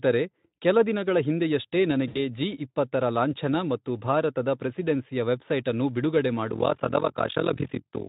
ಕೆಲ ದಿನಗಳ ಹಿಂದೆಯಷ್ಟೇ ನನಗೆ ಜಿ ಇಪ್ಪತ್ತರ ಲಾಂಛನ ಮತ್ತು ಭಾರತದ ಪ್ರೆಸಿಡೆನ್ಸಿಯ ವೆಬ್ಸೈಟ್ ಅನ್ನು ಬಿಡುಗಡೆ ಮಾಡುವ ಸದವಕಾಶ ಲಭಿಸಿತ್ತು.